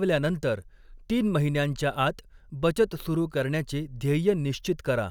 हलवल्यानंतर तीन महिन्यांच्या आत बचत सुरू करण्याचे ध्येय निश्चित करा.